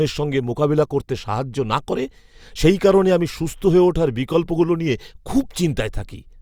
সঙ্গে মোকাবিলা করতে সাহায্য না করে, সেই কারণে আমি সুস্থ হয়ে ওঠার বিকল্পগুলো নিয়ে খুব চিন্তায় থাকি।